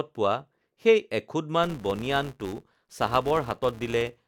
পোৱা সেই এখুঁদমান বনিয়ানটো চাহাবৰ হাতত দিলে